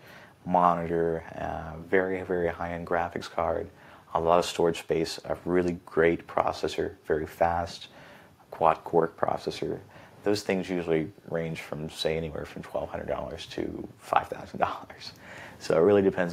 monitor, uh, very, very high end graphics card a lot of storage space, a really great processor, very fast, quad core processor. Those things usually range from, say, anywhere from $1,200 to $5,000. So it really depends